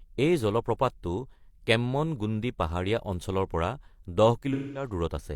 এই জলপ্ৰপাতটো কেম্মনগুণ্ডি পাহাৰীয়া অঞ্চলৰ পৰা ১০ দূৰত আছে।